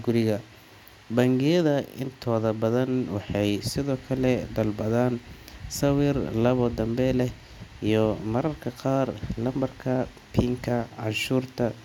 guriga. Bangiyada intooda badan waxay sidoo kale dalbadaan sawir labo danbe leh iyo mararka qaar lambarka canshuurta